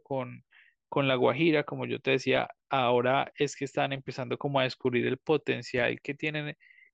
con, con La Guajira, como yo te decía, ahora es que están empezando como a descubrir el potencial que tienen,